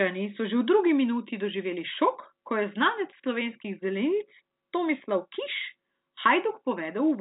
so že v drugi minuti doživeli šok, ko je znanec slovenskih zelenic Tomislav Kiš Hajduk povedel v